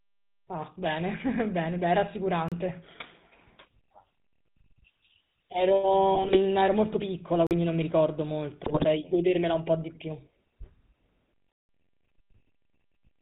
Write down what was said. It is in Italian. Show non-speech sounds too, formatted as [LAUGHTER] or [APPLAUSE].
Ah, bene, [LAUGHS] bene, beh, rassicurante. Ero, mm, ero molto piccola, quindi non mi ricordo molto, vorrei godermela un po' di più.